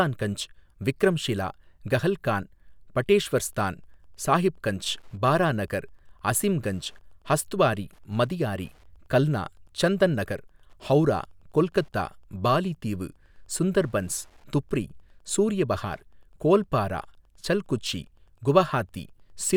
சுல்தான்கஞ்ச், விக்ரம்ஷிலா கஹல்கான், படேஷ்வர்ஸ்தான், சாஹிப்கஞ்ச், பாராநகர், அசிம்கஞ்ச், ஹஸ்த்வாரி, மதியாரி, கல்னா, சந்தன்நகர், ஹவுரா, கொல்கத்தா, பாலி தீவு, சுந்தர்பன்ஸ், துப்ரி, சூர்யபஹார், கோல்பாரா, சல்குச்சி, குவஹாத்தி,